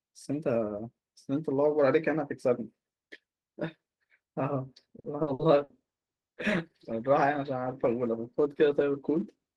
بس انت بس انت الله اكبر عليك انا هتكسبني اه لا والله بالراحه يعني عشان عارف اقول لك خد كده طيب الكود